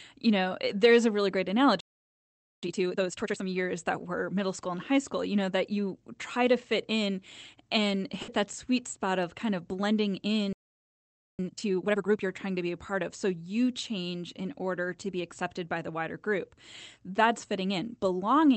you know, there's a really great analogy to those torturesome years that were middle school and high school, you know, that you try to fit in and hit that sweet spot of kind of blending in to whatever group you're trying to be a part of. So you change in order to be accepted by the wider group. That's fitting in. Belonging,